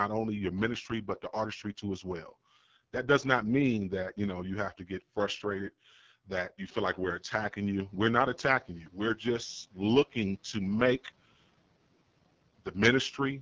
only your ministry but the artistry too as well. That does not mean that you know you have to get frustrated that you feel like we're attacking you. We're not attacking you. We're just looking to make the ministry,